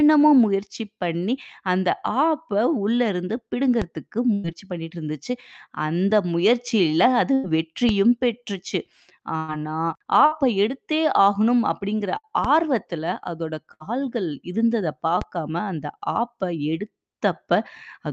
என்னென்னமோ முயற்சி பண்ணி அந்த ஆப்பை இருந்து பிடுங்கிறதுக்கு முயற்சி பண்ணிட்டு இருந்துச்சு அந்த முயற்சியில் அது வெற்றியும் பெற்றுச்சு ஆனா ஆப்பை எடுத்தே ஆகணும் அப்படிங்கிற ஆர்வத்துல அதோட கால்கள் இருந்ததை பார்க்காம அந்த ஆப்பை எடுத்து தப்ப